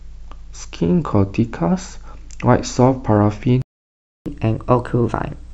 Skin Ceuticals White Soft Paraffin and Ocuvite